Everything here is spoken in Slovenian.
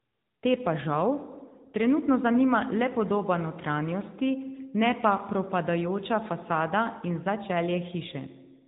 Te pa, žal, trenutno zanima le podoba notranjosti, ne pa propadajoča fasada in začelje hiše.